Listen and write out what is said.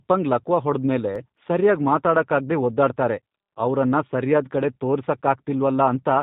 ನಮ್ಮಪ್ಪಂಗ್ ಲಕ್ವ ಹೊಡ್ದ್ ಮೇಲೆ ಸರ್ಯಾಗ್ ಮಾತಾಡಕ್ಕಾಗ್ದೇ ಒದ್ದಾಡ್ತಾರೆ. ಅವ್ರನ್ನ ಸರ್ಯಾದ್ ಕಡೆ ತೋರ್ಸಕ್ಕಾಗ್ತಿಲ್ವಲ ಅಂತ